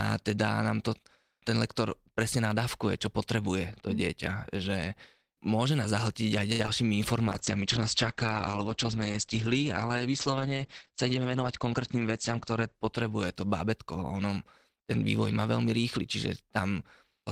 a teda nám to ten lektor presne nadávkuje, čo potrebuje to mhm. dieťa, že môže nás zahltiť aj ďalšími informáciami, čo nás čaká alebo čo sme nestihli, ale vyslovene sa ideme venovať konkrétnym veciam, ktoré potrebuje to bábetko. Ono, ten vývoj má veľmi rýchly, čiže tam